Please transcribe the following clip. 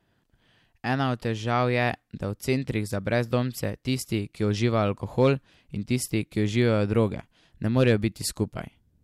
Ena od težav je, da v centrih za brezdomce tisti, ki uživajo alkohol, in tisti, ki uživajo droge, ne morejo biti skupaj.